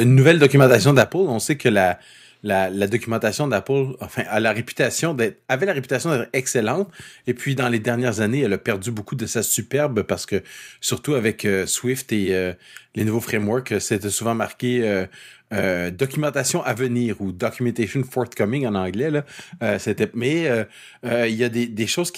une nouvelle documentation d'Apple. On sait que la, la, documentation d'Apple enfin, la réputation avait la réputation d'être excellente. Et puis, dans les dernières années, elle a perdu beaucoup de sa superbe parce que, surtout avec euh, Swift et euh, les nouveaux frameworks, c'était souvent marqué euh, documentation à venir ou documentation forthcoming en anglais. Là. c'était, mais il y a des, choses qui